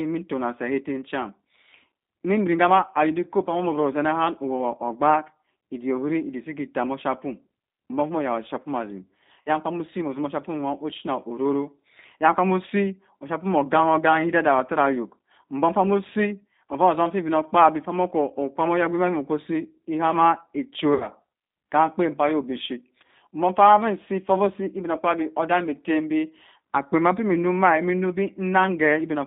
mi ntoma seh heh etem cham mimbirin hama adikop pah moh oboro osinaham owuwa ogbaak idik uwuri idik idik etah moh offia pium mufumo oyagbo offapium asin nwan kwa muh usi moh etimoh offiapuem ochenna ororo nyan kamusi offiapium ogang ogang echidah otera oyok mbum famusi affo oton fuh obinakabi fah moh kuh aqua mah oyagbin nwa okwu usi ehama echora ka akpen kwa ayok bi sheep mah fah mme usi obinokpabi odamme etem bi akpen bah pah muh enuk mah mme bi nangbe obinokpabi